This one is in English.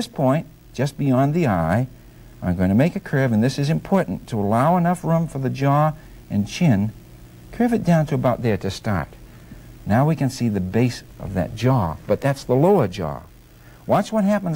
point, just beyond the eye, I'm going to make a curve, and this is important, to allow enough room for the jaw and chin. Curve it down to about there to start. Now we can see the base of that jaw, but that's the lower jaw. Watch what happens